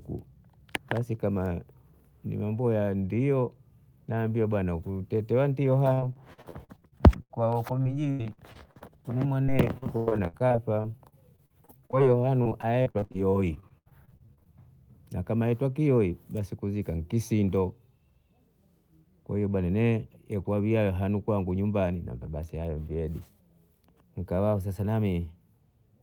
huku basi kama ni mambo ya ndiyo nawambia bwana nikutetea ndio wanu. Kwa huko mijini kuna mwanetu huko bwana kafa kwa hiyo hanu aetwa kioi na kama aitwa kioi basi kuzika ni kisindo kwa hiyo bwana nane kwa viayo nanu nyumbani namambia basi hayo ndeje nikahao basi nami